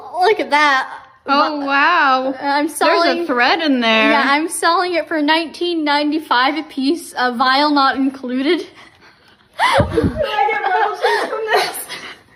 look at that. Oh wow! Uh, I'm selling. There's a thread in there. Yeah, I'm selling it for 19.95 a piece, a vial not included.